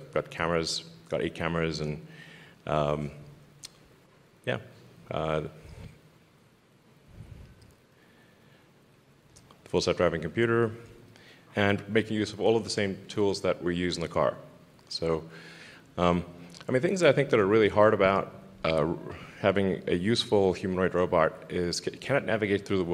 got cameras, got eight cameras, and um, yeah. Uh, full self driving computer, and making use of all of the same tools that we use in the car. So, um, I mean, things I think that are really hard about uh, having a useful humanoid robot is it cannot navigate through the